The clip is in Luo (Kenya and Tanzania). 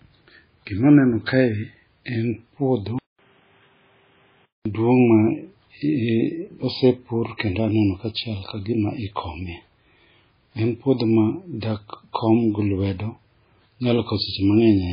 GIma aneno kae en puodho maduong' ma osepur kendo aneno kachal kagima ikome. En puodho ma dak kom gi lwedo, inyalo kawo seche mang'eny